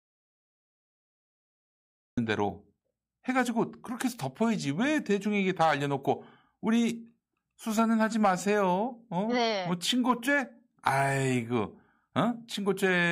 대로 해가지고 그렇게 해서 덮어야지 왜 대중에게 다 알려놓고 우리 수사는 하지 마세요. 어? 네. 뭐 친고죄? 아이고, 어?